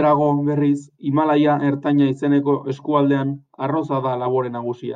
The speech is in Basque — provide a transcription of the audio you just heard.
berriz, Himalaia ertaina izeneko eskualdean, arroza da labore nagusia.